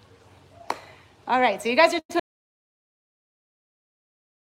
All right, so you guys are tuning